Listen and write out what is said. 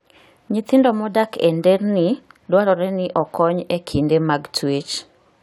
Nyithindo modak e nderni dwarore ni okony e kinde mag twech.